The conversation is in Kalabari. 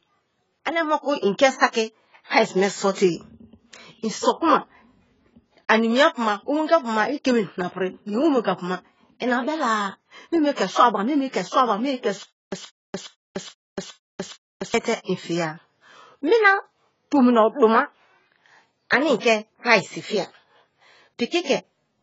ane moku inka saki rice me sote ye iso kuma ani-nimi yapu omongiapu ma i ke bo ina pri, bien be omongiapu ma ina belara meme ke sua-ba, meme ke belete i fiya mina tomina odu ma ane i ke rice fiye.